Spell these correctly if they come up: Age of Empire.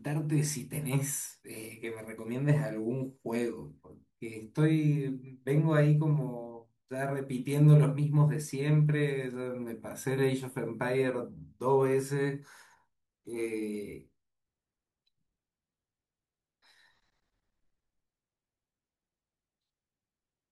si tenés eh, que me recomiendes algún juego, porque estoy, vengo ahí como ya repitiendo los mismos de siempre, ya me pasé el Age of Empire dos veces. eh,